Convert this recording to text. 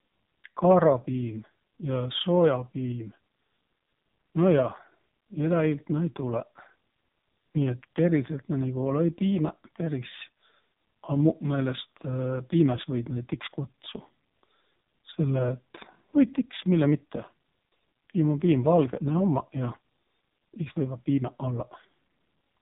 Kaarapiim ja sojapiim, nojah, eläjilt nä ei tulõq, nii et periselt nä nigu olõ-õi piimäq peris, a muq meelest piimäs võit näid iks kutsuq, selle et – võit iks, mille mitte. Piim um piim. Valgõq nä ummaq ja iks võivaq piimäq ollaq.